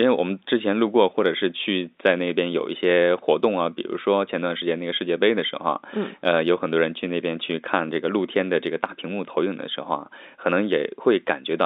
为我们之前路过或者是去在那边有一些活动啊，比如说前段时间那个世界杯的时候啊，嗯，呃，有很多人去那边去看这个露天的这个大屏幕投影的时候啊，可能也会感觉到，